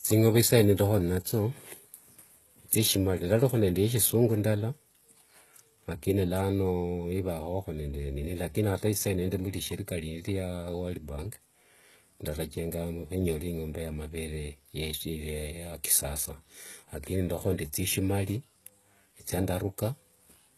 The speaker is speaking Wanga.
Ethingombe isaino ndikho inatho thieshimali, ndalikho nende yeshisungu ndala lakini laano nivakhakho lakini ata isaino ndimuli shirika lindi lia worldbank khenyole ingombe yamavere yakisasa. Lakini ndikho nende yethishimali ethia ndaruka,